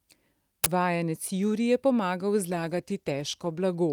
Vajenec Juri je pomagal zlagati težko blago.